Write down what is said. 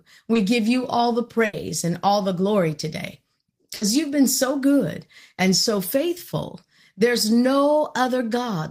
We give you all the praise and all the glory today because you've been so good and so faithful. There's no other God